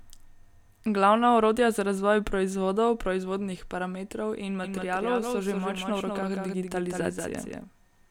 Glavna orodja za razvoj proizvodov, proizvodnih parametrov in materialov so že močno v rokah digitalizacije.